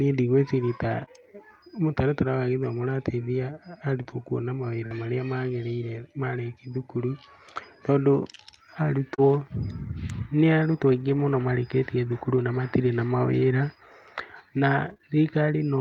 niĩ ndigwĩciria ta mũtaratara wa gĩthomo ũrateithia arutwo kuona mawĩra marĩa magĩrĩire marĩkia thukuru tondũ arutwo, nĩ arutwo aingĩ mũno marĩkĩtie thukuru na matirĩ na mawĩra na thirikari no